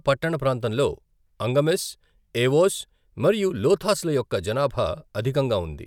పట్టణప్రాంతంలో అంగమిస్, ఏవోస్ మరియు లోథాస్ల యొక్క జనాభా అధికంగా ఉంది.